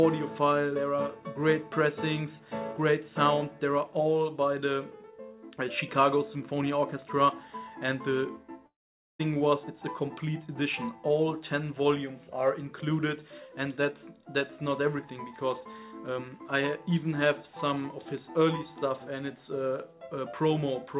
audiophile, there are great pressings, great sound, there are all by the uh, Chicago Symphony Orchestra and the thing was it's a complete edition all 10 volumes are included and that's that's not everything because um, I even have some of his early stuff and it's a, a promo